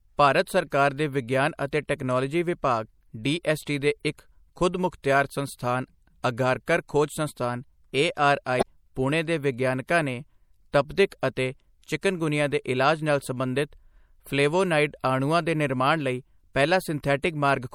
ਭਾਰਤ ਸਰਕਾਰ ਦੇ ਵਿਗਿਆਨ ਅਤੇ ਟੈਕਨੋਲੋਜੀ ਵਿਭਾਗ ਡੀਐੱਸਟੀ ਦੇ ਇੱਕ ਖੁਦਮੁਖਤਿਆਰ ਸੰਸਥਾਨ ਅਘਾਰਕਰ ਖੋਜ ਸੰਸਥਾਨ ਏਆਰਆਈ, ਪੁਣੇ ਦੇ ਵਿਗਿਆਨਕਾਂ ਨੇ ਤਪਦਿਕ ਅਤੇ ਚਿਕਨਗੁਨੀਆ ਦੇ ਇਲਾਜ ਨਾਲ ਸਬੰਧਿਤ ਫਲੇਵੋਨਾਈਡ ਅਣੂਆਂ ਦੇ ਨਿਰਮਾਣ ਲਈ ਪਹਿਲਾ ਸਿੰਥੈਟਿਕ ਮਾਰਗ